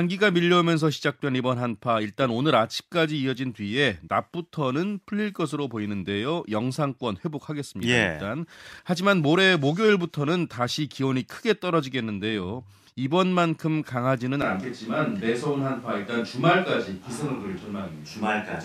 한기가 밀려오면서 시작된 이번 한파 일단 오늘 아침까지 이어진 뒤에 낮부터는 풀릴 것으로 보이는데요. 영상권 회복하겠습니다. 예. 일단 하지만 모레 목요일부터는 다시 기온이 크게 떨어지겠는데요. 이번만큼 강하지는 않겠지만 매서운 한파 일단 주말까지 기승을 부릴 아, 전망입니다. 주말까지